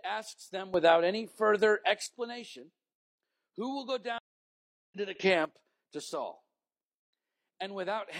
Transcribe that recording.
asks them without any further explanation, Who will go down into the camp to Saul? And without